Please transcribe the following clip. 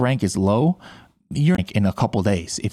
rank is low, you're rank in a couple days if,